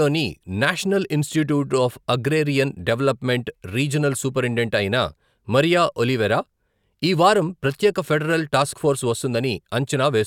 national institute of agrarian development regional superintendent అయిన Maria Oliveira, ఈ వారం ప్రత్యేక ఫెడరల్ టాస్క్ఫోర్స్ వస్తుందని అంచనా